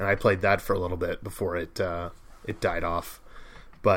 and I played that for a little bit before it uh, it died off. But